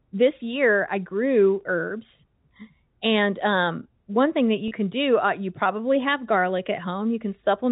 this year I grew herbs, and um, one thing that you can do uh, you probably have garlic at home. You can supplement